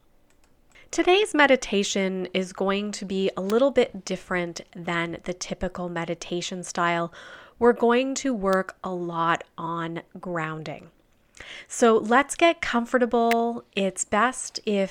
Today's meditation is going to be a little bit different than the typical meditation style. We're going to work a lot on grounding. So let's get comfortable. It's best if